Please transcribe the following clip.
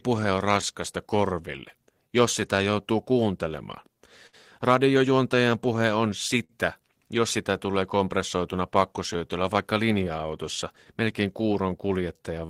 puhe on raskasta korville, jos sitä joutuu kuuntelemaan. Radiojuontajan puhe on sitä, jos sitä tulee kompressoituna pakkosyötyllä vaikka linja-autossa, melkein kuuron kuljettajan